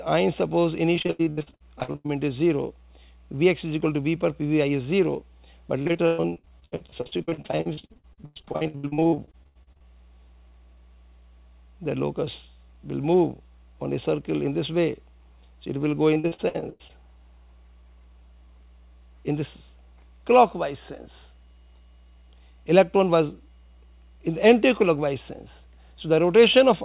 ion suppose initially this argument is 0, Vx is equal to V per PVI is 0, but later on at subsequent times this point will move the locus will move on a circle in this way. So it will go in this sense, in this clockwise sense. Electron was in the anticlockwise sense. So the rotation of